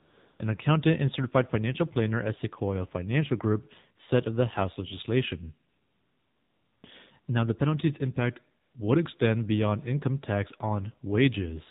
an accountant and certified financial planner at Sequoia Financial Group, said of the House legislation. Now, the penalties impact would extend beyond income tax on wages,